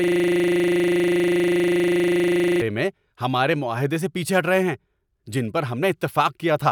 بارے میں ہمارے معاہدے سے پیچھے ہٹ رہے ہیں جن پر ہم نے اتفاق کیا تھا۔